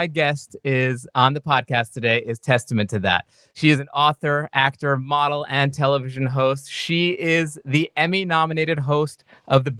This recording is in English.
guest is on the podcast today is testament to that. She is an author, actor, model, and television host. She is the Emmy nominated host of the